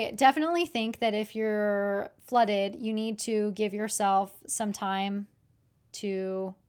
definitely think that if you're flooded, you need to give yourself some time to